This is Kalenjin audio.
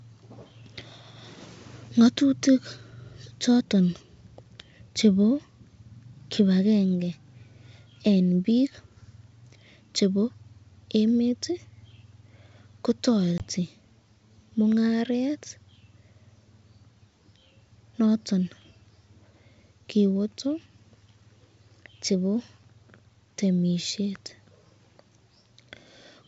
Ngatutik choton chebo kibakenge eng bik chebo emet kotoreti mungaret noton kiboto chebo temisyet,